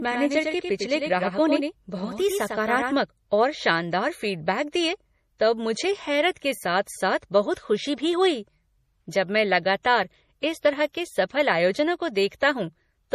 Manager के पिछले ग्राहकों ने बहुत ही सकारात्मक और शानदार फीडबैक दिए तब मुझे हैरत के साथ साथ बहुत खुशी भी हुई। जब मैं लगातार इस तरह के सफल आयोजनों को देखता हूँ